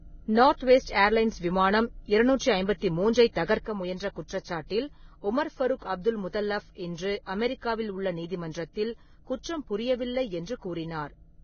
Northwest Airlines விமானம் இருநூற்று ஐம்பத்தி மூன்றை தகர்க்க முயன்ற குற்றச்சாட்டில் உமர் ஃபரூக் அப்துல்முதல்லப் இன்று அமெரிக்காவில் உள்ள நீதிமன்றத்தில் 'குற்றம் புரியவில்லை' என்று கூறினார்.